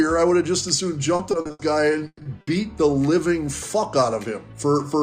I would have just as soon jumped on this guy and, and beat the living fuck out of him for, for